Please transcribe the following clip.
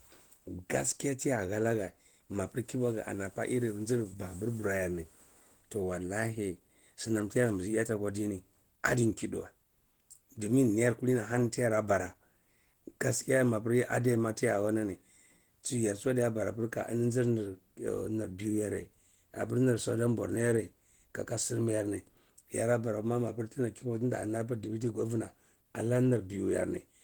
gaskiya tiya halegeh mapir kibakuani apa jir babur bura nit toh wallahi sinam tiyarayeh akwa dini adikhidi wa domin niyar kulini ahani tiyara bara gaskiya mapir adai ma tiya hanagni tsu yaradi bara kayar tsu nir biu gardi apir nir southern borno yareh kaka sirmi yerehni yara bara ma mapir tinar kibaku tindalah dubidy governna a abh nir biu yarni,